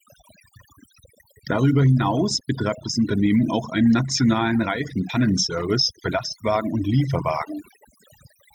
Darüber hinaus betreibt das Unternehmen auch einen nationalen Reifen-Pannenservice für Lastwagen und Lieferwagen.